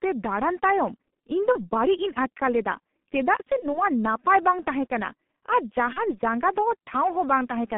ᱫᱟᱬᱟᱱ ᱛᱟᱭᱚᱢ ᱤᱧᱫᱚ ᱵᱟᱹᱲᱤᱡᱤᱧ ᱟᱴᱠᱟᱨ ᱞᱮᱫᱟ ᱪᱮᱫᱟᱜ ᱥᱮ ᱱᱚᱶᱟ ᱱᱟᱯᱟᱭ ᱵᱟᱝ ᱛᱟᱦᱮᱸ ᱠᱟᱱᱟ ᱟᱨ ᱡᱟᱦᱟᱱ ᱡᱟᱸᱜᱟ ᱫᱚᱦᱚ ᱴᱷᱟᱶᱦᱚᱸ ᱵᱟᱝ ᱛᱟᱦᱮᱸ ᱠᱟᱱᱟ